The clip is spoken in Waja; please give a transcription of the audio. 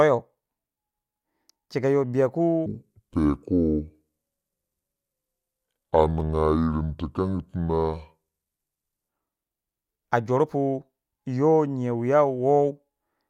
goroyo chika yoh biayu ku pe ko a ninga irin tu kangu tina a jor pu yoh nyiyau wiyau wo